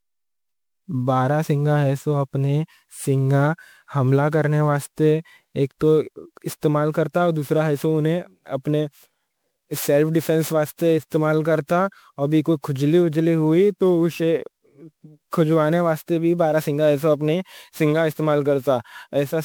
بارہ سنگا ہےسو اپنے سنگا حملہ کرنے واسطے ایک تو استعمال کرتا۔ اور دوسرا ہےسو اپنے سیلف ڈیفینس واسطے استعمال کرتا۔ اور بھی خُجلی ہوئی تو اُس کو خُجھوانے واسطے بھی بارہ سنگا ہےسو اپنے سنگا استعمال کرتا، ایسا